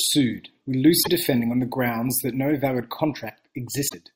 sued, with Lucy defending on the grounds that no valid contract existed.